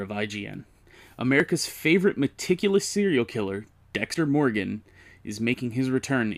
of IGN. America's favorite meticulous serial killer, Dexter Morgan, is making his return